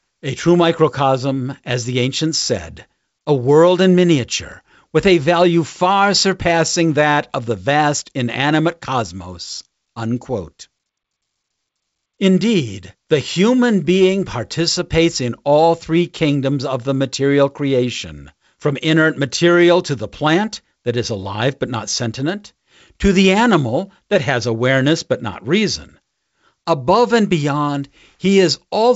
a true microcosm, as the ancients said, a world in miniature, with a value far surpassing that of the vast inanimate cosmos. Unquote. Indeed, the human being participates in all three kingdoms of the material creation, from inert material to the plant that is alive but not sentient, to the animal that has awareness but not reason. Above and beyond, he is